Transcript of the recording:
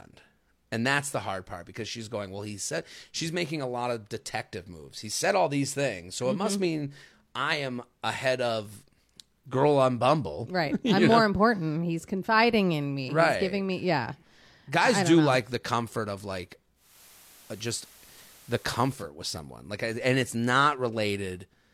And that's the hard part because she's going, well, he said, she's making a lot of detective moves. He said all these things. So it mm-hmm. must mean I am ahead of girl on Bumble. Right. I'm know? more important. He's confiding in me. Right. He's giving me, yeah. Guys do know. like the comfort of like uh, just the comfort with someone. Like, and it's not related